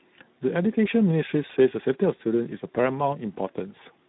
the Education Ministry says the safety of students is of paramount importance